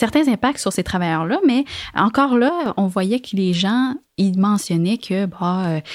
certains impacts sur ces travailleurs-là, mais encore là, on voyait que les gens, ils mentionnaient que, bah, euh,